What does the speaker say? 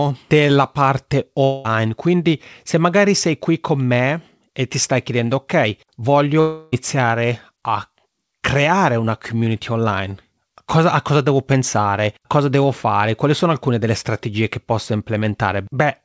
della parte online, quindi se magari sei qui con me e ti stai chiedendo ok, voglio iniziare a creare una community online, Cosa, a cosa devo pensare, cosa devo fare, quali sono alcune delle strategie che posso implementare? Beh,